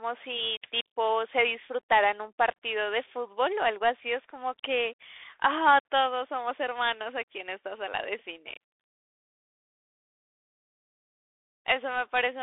si tipo se disfrutaran un partido de fútbol o algo así. Es como que, ah, todos somos hermanos aquí en esta sala de cine. Eso me parece